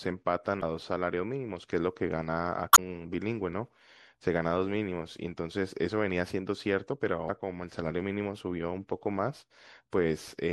se empatan dos salarios mínimos, que es lo que gana acá un bilingüe, ¿no? Se gana dos mínimos. Y entonces eso venía siendo cierto, pero ahora como el salario mínimo subió un poco más, pues eh,